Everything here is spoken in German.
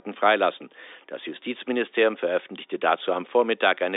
freilassen. Das Justizministerium veröffentlichte dazu am Vormittag eine